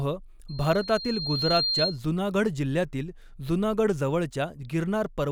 भारतातील गुजरातच्या जुनागढ जिल्ह्यातील जुनागढजवळच्या गिरनार